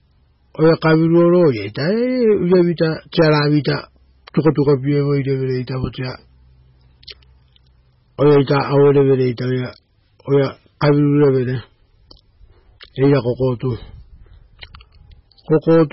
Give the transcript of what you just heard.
oira kaviruoro, uvuipai ra siara vi-ita tuketuke pierevere vosia oiraita auerevere oira kavirurevere, eira kokotu. Ari